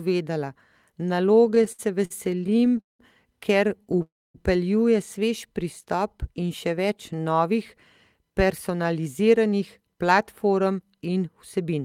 povedala: "Naloge se veselim, ker vpeljuje svež pristop in še več novih, personaliziranih platform in vsebin.